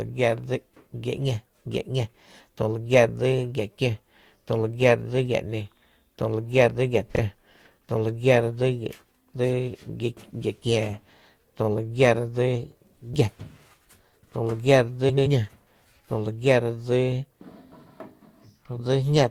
lu gia dsi giⱥ ‘nï, tü lu gia dsi giⱥ tö, tü lu gia dsi giⱥ kiää, tü lu gia dsi giⱥ, tü lu gia dsi ñó, tü lu gia dsi jñá,